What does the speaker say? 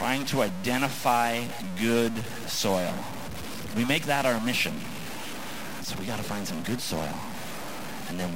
trying to identify good soil. We make that our mission. So we got to find some good soil, and then